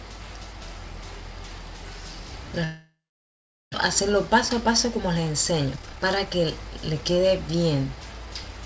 Les hacerlo paso a paso como les enseño para que le quede bien